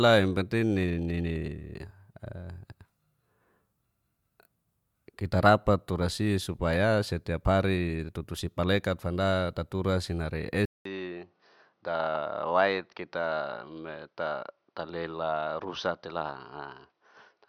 yang penting ni kita rapat tura si supaya sitiap hari tutu si palekat fanda tatura si narei esi tawat tita me ta talela rusa tela'a,